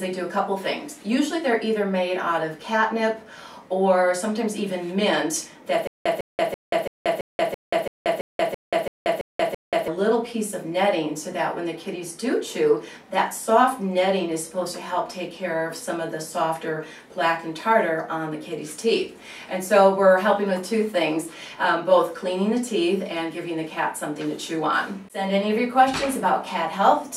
they do a couple things. Usually they're either made out of catnip or sometimes even mint that the a little piece of netting so that when the kitties do chew, that soft netting is supposed to help take care of some of the softer plaque and tartar on the kitty's teeth. And so we're helping with two things, um, both cleaning the teeth and giving the cat something to chew on. Send any of your questions about cat health